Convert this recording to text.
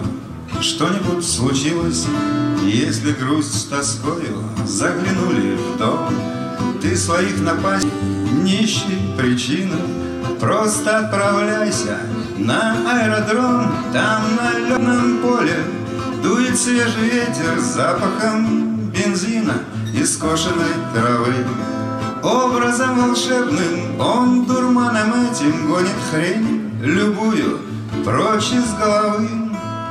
что-нибудь случилось, если грусть с тоскою Заглянули в дом, ты своих напастей не причину Просто отправляйся на аэродром Там на летном поле дует свежий ветер с запахом бензина и скошенной травы. Образом волшебным он дурманом этим гонит хрень любую прочь из головы.